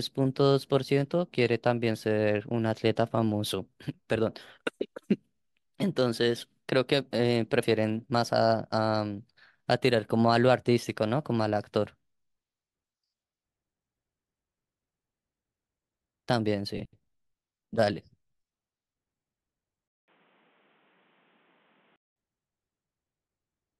punto dos por ciento quiere también ser un atleta famoso. Perdón. Entonces, creo que eh, prefieren más a, a, mm, a tirar como a lo artístico, ¿no? Como al actor. También, sí. Dale.